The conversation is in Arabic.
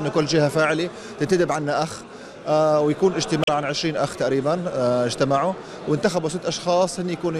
انه كل جهه فاعله تنتدب عنا اخ آه، ويكون اجتماع عن 20 اخ تقريبا آه، اجتمعوا وانتخبوا ست اشخاص هن يكونوا